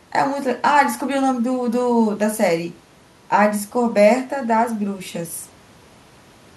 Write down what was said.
É muito. Ah, descobri o nome do, do- da série. A Descoberta das Bruxas.